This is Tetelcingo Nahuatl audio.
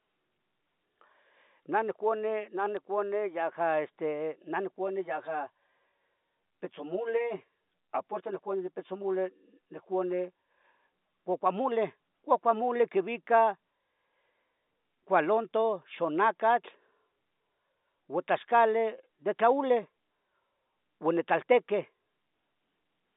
Nah niconih, nah niconi yaja, este nah niconi yaja pitzomole aparte niconi de pitzomoleh, niconih cocamole, cuacamoli quicuica cualantoh xonacatl uo tlaxcali de tlaoli uo nitlaltequeh.